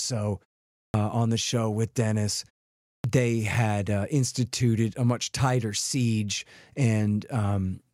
so on the show with Dennis. They had uh, instituted a much tighter siege and, um,